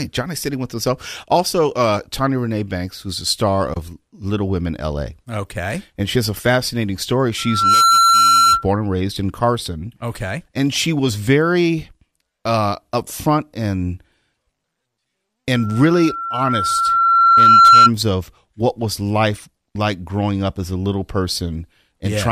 Johnny's sitting with himself. Also, uh, Tonya Renee Banks, who's the star of Little Women L.A. Okay. And she has a fascinating story. She's local. She was born and raised in Carson. Okay. And she was very uh, upfront and and really honest in terms of what was life like growing up as a little person and yeah.